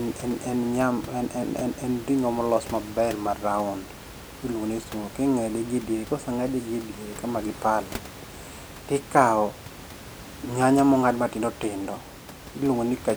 ring'o molos maber ma round. Koro iluongo ni simoki. Ing'ade gi ediere. Koseng'ade gi ediere kama gi pala tikaw nyanya mong'ad matindo tindo iluongo ni